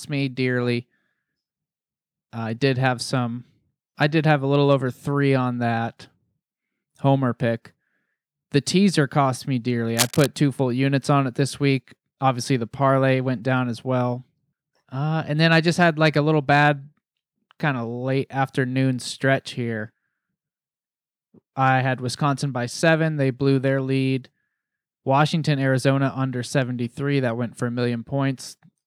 me dearly. Uh, I did have some. I did have a little over three on that homer pick. The teaser cost me dearly. I put two full units on it this week. Obviously, the parlay went down as well. Uh, and then I just had like a little bad kind of late afternoon stretch here. I had Wisconsin by seven. They blew their lead. Washington, Arizona under 73. That went for a million points.